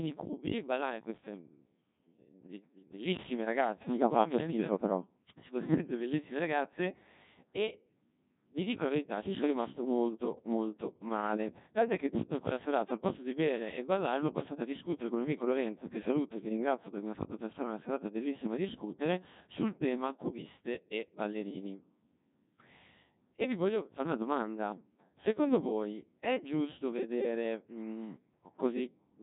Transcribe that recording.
cubi ballare queste mm, de- bellissime ragazze. Non ti ha fatto schifo però. Sicuramente bellissime ragazze e vi dico la verità, ci sono rimasto molto molto male. Tant'è che tutta quella serata, al posto di bere e ballare, l'ho passata a discutere con il mio amico Lorenzo, che saluto e che ringrazio perché mi ha fatto passare una serata bellissima a discutere, sul tema cubiste e ballerini. E vi voglio fare una domanda. Secondo voi è giusto vedere mh, mm, così